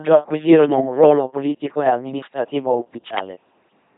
acquisirono un ruolo politico e amministrativo ufficiale.